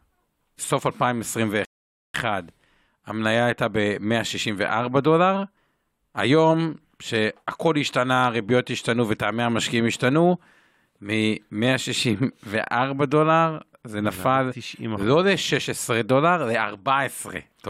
סוף 2021, המניה הייתה ב-164 דולר, היום שהכל השתנה, הריביות השתנו וטעמי המשקיעים השתנו, מ-164 דולר זה נפל לא ל-16 דולר, ל-14